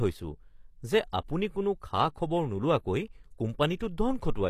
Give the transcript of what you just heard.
হৈছোঁ যে আপুনি কোনো খা-খবৰ নোলোৱাকৈ কোম্পানীটোত ধন